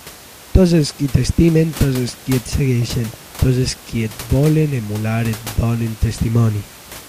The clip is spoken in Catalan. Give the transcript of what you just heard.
Tots els qui t'estimen, tots els qui et segueixen, tots els qui et volen emular en donen testimoni.